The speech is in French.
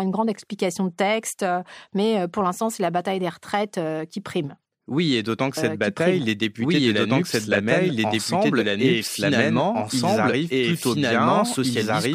une grande explication de texte, mais pour l'instant c'est la bataille des retraites qui prime. Oui, et d'autant que cette bataille, les députés de la NUPS la mènent ensemble et finalement, ils arrivent plutôt bien, socialistes,